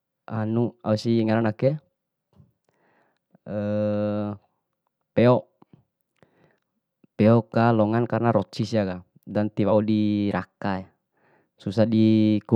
anu ausi ngaranake beo. Beo ka longana karena roci siaka dan tiwau dirakae, susa di